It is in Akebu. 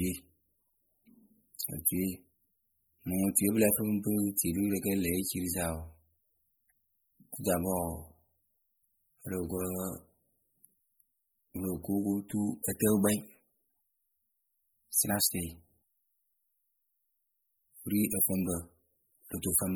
mɨŋ otuiye pɨ lǝ́ǝ fɨ pɨ ŋ pɨ tie lo yurǝ kǝ́ ŋlǝ le cii rǝ sa wɔɔ, tout d'abord o loh ko o loh koo tu ǝtǝpǝ we kpɛŋ sɩnapsɩ wǝ ri ǝfǝŋpǝ lotofǝŋpǝ